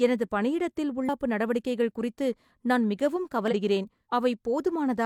எனது பணியிடத்தில் உள்ள பாதுகாப்பு நடவடிக்கைகள் குறித்து நான் மிகவும் கவலைப்படுகிறேன். அவை போதுமானதாக